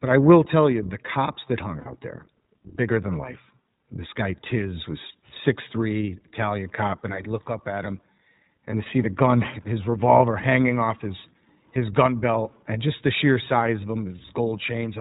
But I will tell you, the cops that hung out there, bigger than life. This guy Tiz was 6'3, Italian cop, and I'd look up at him and see the gun, his revolver hanging off his, his gun belt, and just the sheer size of him, his gold chains